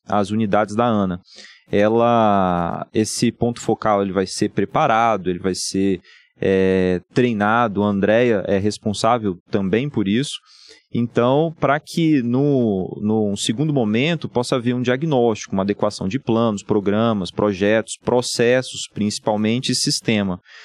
as unidades da ANA ela esse ponto focal ele vai ser preparado, ele vai ser é, treinado. A Andrea é responsável também por isso. Então, para que no, no segundo momento possa haver um diagnóstico, uma adequação de planos, programas, projetos, processos, principalmente sistema,